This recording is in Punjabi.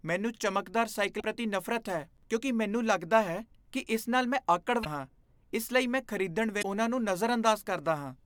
ਮੈਨੂੰ ਚਮਕਦਾਰ ਸਾਈਕਲਾਂ ਪ੍ਰਤੀ ਨਫ਼ਰਤ ਹੈ ਕਿਉਂਕਿ ਮੈਨੂੰ ਲੱਗਦਾ ਹੈ ਕਿ ਇਸ ਨਾਲ ਮੈਂ ਆਕੜ ਹਾਂ , ਇਸ ਲਈ ਮੈਂ ਖਰੀਦਣ ਵੇਲੇ ਉਹਨਾਂ ਨੂੰ ਨਜ਼ਰਅੰਦਾਜ਼ ਕਰਦਾ ਹਾਂ।